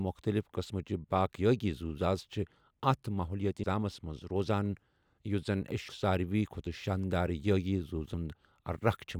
مُختٕلِف قٔسمٕچہِ باقیہ یٲگی زُوذٲژ چِھ اَتھ ماحولِیٲتی نِظامس منز روزان ، یُس زَن ایشیاہُک سارِوٕیہ کھۄتہٕ شانٛدار یٲگی زُوذٲژن ہنز ركھ چِھ